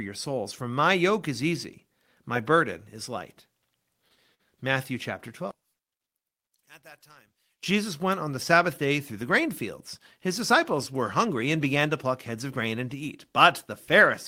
your souls, for my yoke is easy, my burden is light. Matthew chapter 12. At that time, Jesus went on the Sabbath day through the grain fields. His disciples were hungry and began to pluck heads of grain and to eat. But the Pharisees,